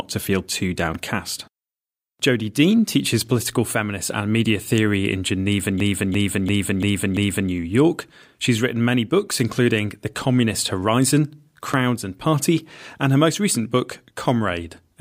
to feel too downcast. Jodi Dean teaches political feminist and media theory in Geneva, New York. She's written many books, including The Communist Horizon, Crowds and Party, and her most recent book, Comrade